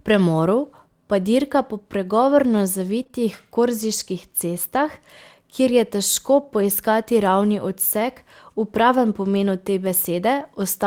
premoru pa dirka po pregovorno zavitih korziških cestah, kjer je težko poiskati ravni odsek v pravem pomenu te besede, ostaja